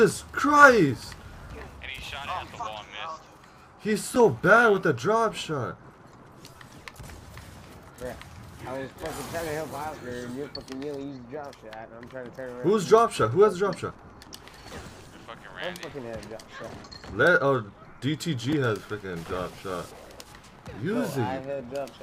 Christ. He's so bad with the drop shot. Yeah, I was fucking and you're fucking the drop shot, and I'm trying to turn around. Who's drop shot? Who has the drop shot? The fucking Randy. I'm fucking drop shot. Let, oh, DTG has freaking drop shot. Use so it. I had drop